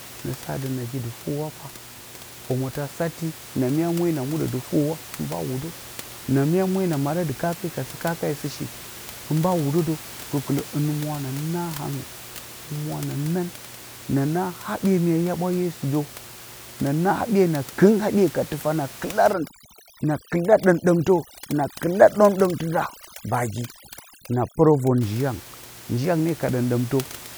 na sa dɨ nagi dɨ fuwa fah omotə a sati na mya mwe na maɗa dəkake ka sɨ kake a sɨ shi hɨn ɓa wudə də gəkətə hɨn mwo hna naa hangɨ hɨ mwo na nan na naa haɓye mya yaɓwa yesu ɗə na naa haɓye na kɨn haɓye katafa na kɨlarə na kɨla dəmɗəmtə na kɨla ɗəmɗəmtə da bagi na pɨrə vər njiyangɨn njiyangɨn ne ka ɗəmɗəmtə.